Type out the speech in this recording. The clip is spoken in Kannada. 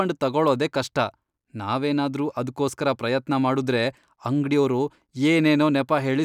ತಗೊಳೋದೇ ಕಷ್ಟ, ನಾವೇನಾದ್ರೂ ಅದ್ಕೋಸ್ಕರ ಪ್ರಯತ್ನ ಮಾಡುದ್ರೆ ಅಂಗ್ಡಿಯೋರು ಏನೇನೋ ನೆಪ ಹೇಳಿ